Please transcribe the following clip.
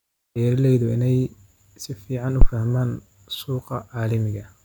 Beeralaydu waa inay si fiican u fahmaan suuqa caalamiga ah.